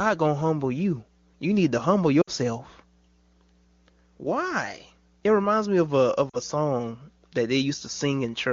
God gonna humble you. You need to humble yourself. Why? It reminds me of a of a song that they used to sing in